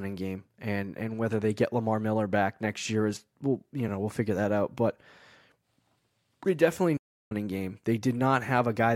game, and and whether they get Lamar Miller back next year is we'll you know we'll figure that out, but. We definitely running game. They did not have a guy